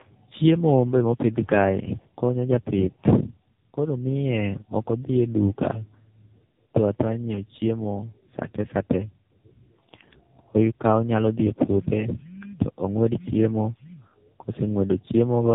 Chiemo be mopidh kae konyo japith, koro miye okodhi e duka, tho athoya nyiewo chiemo sate sate. Koyo ka onyalo dhi e puothe to ong'wed chiemo. Koseng'wedo chiemo go,